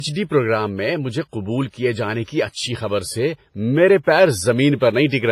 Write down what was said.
D program میں مجھے قبول کیے جانے کی اچھی خبر سے میرے پیر زمین پر ٹک نہیں